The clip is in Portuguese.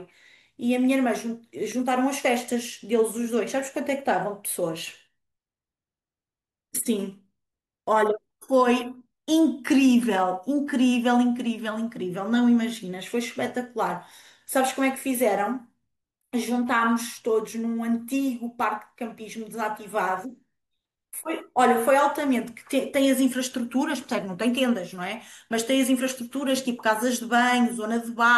e a minha irmã jun- juntaram as festas deles os dois. Sabes quanto é que estavam de pessoas? Sim, olha, foi incrível, incrível, incrível, incrível. Não imaginas, foi espetacular. Sabes como é que fizeram? juntámos todos num antigo parque de campismo desativado. Foi, olha, foi altamente, que te- tem as infraestruturas, portanto, não tem tendas, não é? Mas tem as infraestruturas tipo casas de banho, zona de